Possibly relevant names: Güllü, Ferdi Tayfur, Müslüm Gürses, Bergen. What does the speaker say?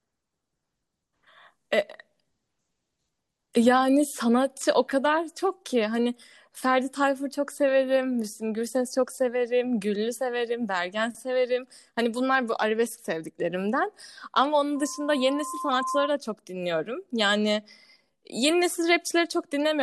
Yani sanatçı o kadar çok ki hani Ferdi Tayfur çok severim, Müslüm Gürses çok severim, Güllü severim, Bergen severim. Hani bunlar bu arabesk sevdiklerimden. Ama onun dışında yeni nesil sanatçıları da çok dinliyorum. Yani yeni nesil rapçileri çok dinlemiyorum